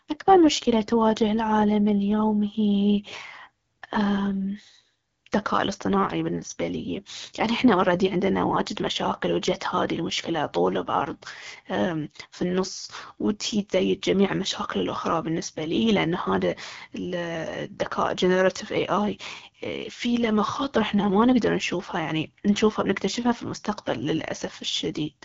أكبر مشكلة تواجه العالم اليوم هي أمم الذكاء الاصطناعي بالنسبة ليي. يعني إحنا ورادي عندنا واجد مشاكل، وجت هاذي المشكلة طول بعرض في النص وتجي تزيد جميع المشاكل الأخرى بالنسبة ليي لأن هذا الذكاء ال"جينيراتيف إيه آي" في ليه لمخاطر إحنا ما نقدر نشوفها ينعني نجوفها، بنكتشفها في المستقبل للأسف الشديد.